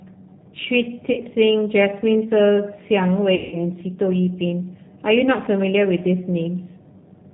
Shui Tit Sing Jasmine Ser Xiang Wei and Sitoh Yih Pin are you not familiar with these names